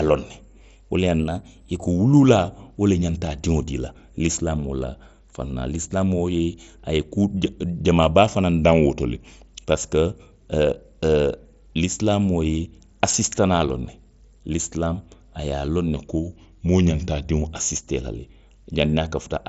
loŋ ne. Wo leyaŋ na i ko wuluulaa, wo le ňanta i diŋo dii la, lisilaamoo la fannaa, lisilamoo ye, a ye kuu je, jamaa baa fanaŋ daŋ wo to le. Parisiko, o, o lisilaamoo ye a asisitanaa loŋ ne, lisilaamu, a ye a loŋ ne ko moo ňanta a diŋo asisitee la le janniŋ a ka futa